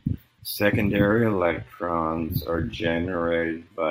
Secondary electrons are generated by